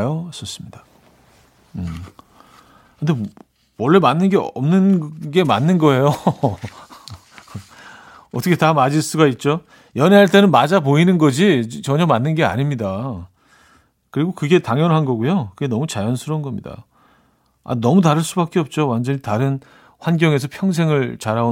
썼습니다. 음. 근데 원래 맞는 게 없는 게 맞는 거예요. 어떻게 다 맞을 수가 있죠? 연애할 때는 맞아 보이는 거지 전혀 맞는 게 아닙니다. 그리고 그게 당연한 거고요. 그게 너무 자연스러운 겁니다. 아, 너무 다를 수밖에 없죠. 완전히 다른 환경에서 평생을 자라온